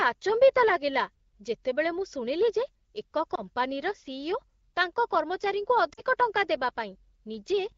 ଆଚମ୍ବିତ ଲାଗିଲା, ଯେତେବେଳେ ମୁଁ ଶୁଣିଲି ଯେ ଏକ କମ୍ପାନୀର ସି.ଇ.ଓ. ତାଙ୍କ କର୍ମଚାରୀଙ୍କୁ ଅଧିକ ଟଙ୍କା ଦେବା ପାଇଁ ନିଜେ